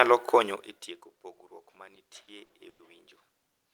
konyo e tieko pogruok ma nitie e winjo.